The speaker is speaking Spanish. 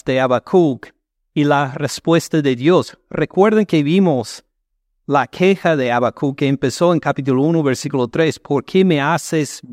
de Habacuc y la respuesta de Dios. Recuerden que vimos la queja de Habacuc que empezó en capítulo 1 versículo 3. ¿Por qué me haces